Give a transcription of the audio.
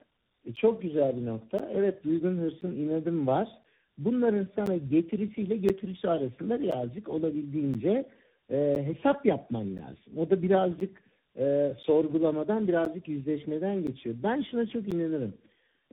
E çok güzel bir nokta. Evet duygun, hırsın, inadım var bunların sana getirisiyle götürüsü arasında birazcık olabildiğince e, hesap yapman lazım. O da birazcık e, sorgulamadan, birazcık yüzleşmeden geçiyor. Ben şuna çok inanırım.